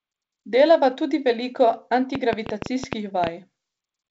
Delava tudi veliko antigravitacijskih vaj.